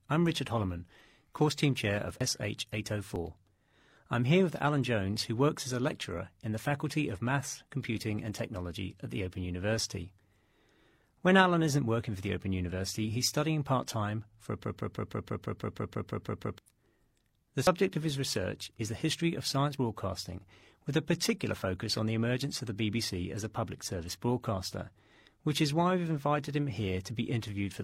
I'm Richard Holliman, Course Team Chair of SH804. I'm here with Alan Jones, who works as a lecturer in the Faculty of Maths, Computing and Technology at the Open University. When Alan isn't working for the Open University, he's studying part time for a The subject of his research is the history of science broadcasting, with a particular focus on the emergence of the BBC as a public service broadcaster, which is why we've invited him here to be interviewed for